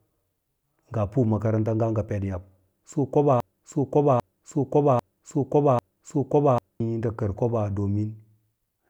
ngaa pu makaranta nga ngɚ ped yab kobaa ndɚ kɚr kobaa